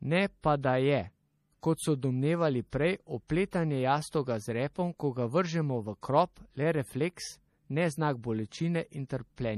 Ne pa da je, kot so domnevali prej, opletanje jastoga z repom, ko ga vržemo v krop, le refleks, ne znak bolečine in trpljenja.